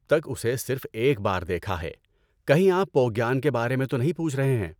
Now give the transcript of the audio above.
تک اسے صرف ایک بار دیکھا ہے، کہیں آپ پوگیان کے بارے میں تو نہیں پوچھ رہے ہیں؟